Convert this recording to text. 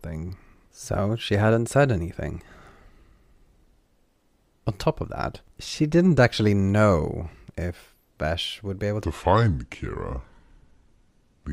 thing. So she hadn't said anything. On top of that, she didn't actually know if Vesh would be able to find Kira,